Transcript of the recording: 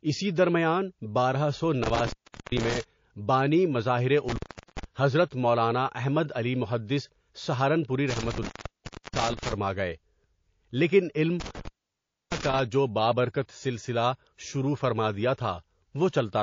اسی درمیان بارہ سو بانی مظاہرعلوم حضرت مولانا احمدعلی محدث سہارنپوریؒ فرما گئے لیکن علم کاجو بابرکت سلسلہ شروع فرما دیا تھا وہ چلتارہا.